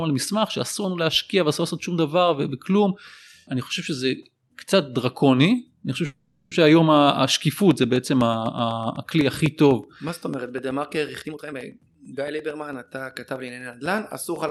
על מסמך שאסור לנו להשקיע ואסור לעשות שום דבר וכלום. אני חושב שזה קצת דרקוני. אני חושב שהיום השקיפות זה בעצם הכלי הכי טוב. מה זאת אומרת? בדה מרקר החתימו אתכם אה, גיא ליברמן, אתה כתב לענייני נדל"ן, אסור לך להשקיע